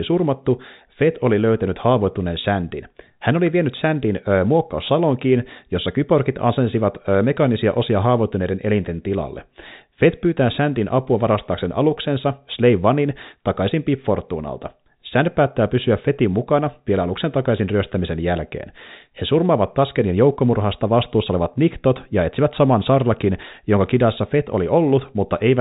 surmattu, Fett oli löytänyt haavoittuneen Sandin. Hän oli vienyt Sandin ö, muokkaussalonkiin, jossa kyporkit asensivat ö, mekaanisia osia haavoittuneiden elinten tilalle. Fett pyytää Sandin apua varastaakseen aluksensa, Slave Vanin, takaisin Pip Fortunalta. Sand päättää pysyä Fetin mukana vielä aluksen takaisin ryöstämisen jälkeen. He surmaavat Taskenin joukkomurhasta vastuussa olevat Niktot ja etsivät saman Sarlakin, jonka kidassa Fet oli ollut, mutta eivät